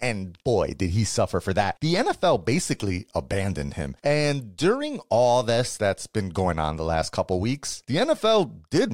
And boy, did he suffer for that. The NFL basically abandoned him. And during all this that's been going on the last couple weeks, the NFL did